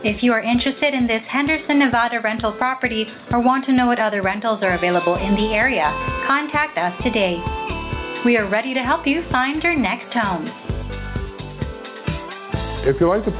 If you are interested in this Henderson, Nevada rental property or want to know what other rentals are available in the area, contact us today. We are ready to help you find your next home. If you like the